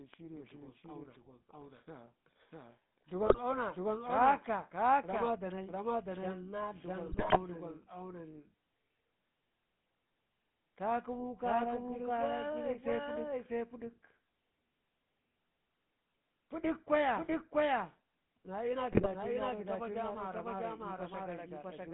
mashirin shine dlugwan auna dlugwan auna ƙaƙa ramma danayi dlamna dlugwan auna nen kakəmi karak gəri bai sai pidik pidik kwaya na i'yu na ngidaucinka nai kapa jjamaremare i'padla garagaada gəm